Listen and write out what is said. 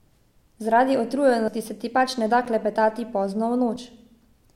Zaradi utrujenosti se ti pač ne da klepetati pozno v noč.